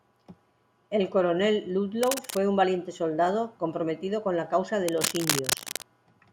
El coronel Ludlow fue un valiente soldado comprometido con la causa de los indios.